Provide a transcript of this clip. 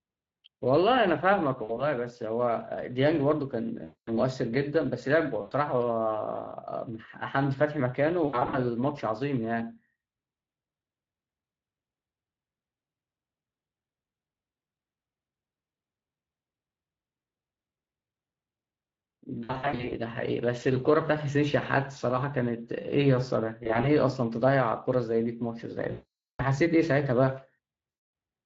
والله انا فاهمك بس هو ديانج برضو كان مؤثر جدا بس لعب بصراحه هو- حمدي فتحي مكانه وعمل ماتش عظيم يعني ده حقيقي ده حقيقي بس الكرة بتاعت حسين شحات الصراحة كانت ايه يا اسطى ده؟ يعني ايه اصلا تضيع كرة زي دي في ماتش زي حسيت ايه ساعتها بقى